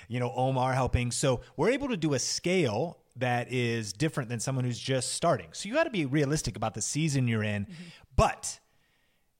you know Omar helping. So we're able to do a scale that is different than someone who's just starting. So you got to be realistic about the season you're in, mm-hmm. but